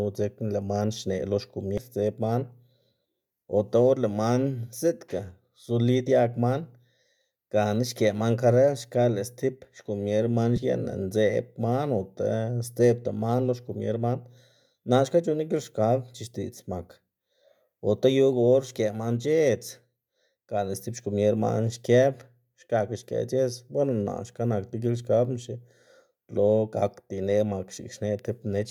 dzekna lëꞌ man xneꞌ lo xkomier sdzeb man, ota or lëꞌ man ziꞌdga zoli diag man gana xkëꞌ man karrel xka lëꞌ stib xkomier man xieꞌnna ndzeꞌb man ota sdzebda man lo xkomier. Naꞌ xka c̲h̲unn- ná gilxkab c̲h̲ixtiꞌdzl mak ota yuga or xkëꞌ man c̲h̲edz ga lëꞌ stib komier man xkëb xkakga xkëꞌ c̲h̲edz. Bueno nak xka nak degilxkabnáxi lo gakda ineꞌ mak x̱iꞌk xneꞌ ti mnech